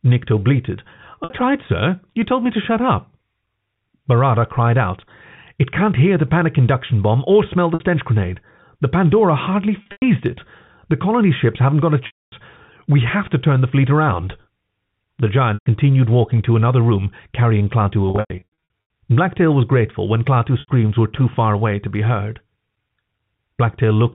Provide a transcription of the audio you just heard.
Nikto bleated. I tried, sir. You told me to shut up. Barada cried out. It can't hear the panic induction bomb or smell the stench grenade. The Pandora hardly phased it. The colony ships haven't got a chance. We have to turn the fleet around. The giant continued walking to another room, carrying Klaatu away. Blacktail was grateful when Klaatu's screams were too far away to be heard. Blacktail looked